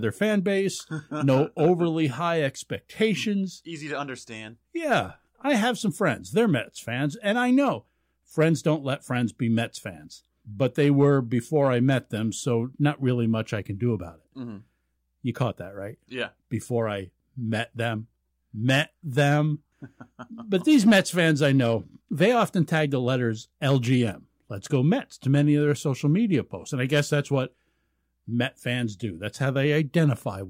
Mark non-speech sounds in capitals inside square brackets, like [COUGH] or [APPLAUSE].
their fan base, [LAUGHS] no overly high expectations. Easy to understand. Yeah. I have some friends, they're Mets fans, and I know friends don't let friends be Mets fans, but they were before I met them, so not really much I can do about it. Mm-hmm. You caught that, right? Yeah. Before I met them, met them but these Mets fans I know, they often tag the letters LGM, let's go Mets, to many of their social media posts. And I guess that's what Met fans do. That's how they identify